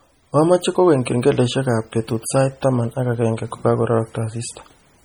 Mamache kogeny kengeleshekab betutsait taman ak agenge kogarorokto asista